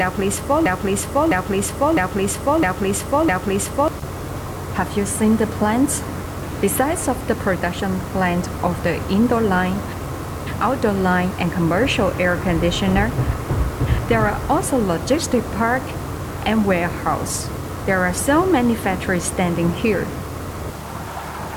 Have you seen the plants? Besides of the production plant of the indoor line, outdoor line and commercial air conditioner. There are also logistic park and warehouse. There are so many factories standing here.